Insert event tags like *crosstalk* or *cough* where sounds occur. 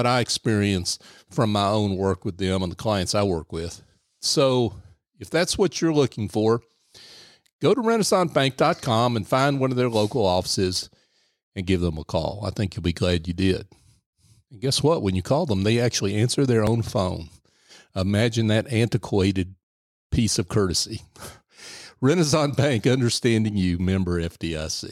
I experience from my own work with them and the clients I work with. So if that's what you're looking for, go to renaissancebank.com and find one of their local offices and give them a call. I think you'll be glad you did. And guess what? When you call them, they actually answer their own phone. Imagine that antiquated piece of courtesy. *laughs* Renaissance Bank, understanding you, member FDIC.